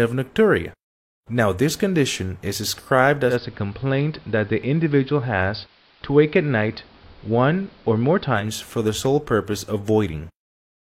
of nocturia, now, this condition is described as a complaint that the individual has to wake at night one or more times for the sole purpose of voiding.